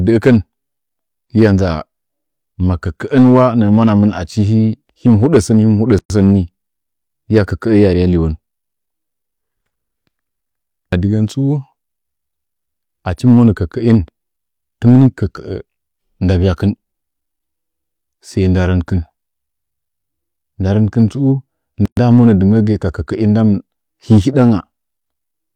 dəəgachi hiya nʒa makəkəə wa aihi hun huda sən hin hude sən ni, hija kɨkəə hiya rya liwon adɨgən tsu, achi mɨmonə kəkəi tɨmin kəkə’ə nda vyakɨn sai nda rɨnkɨn, nda rimkin tsu a nda monə dɨməgɨye ka kəkəin hɨ hɨɗanga.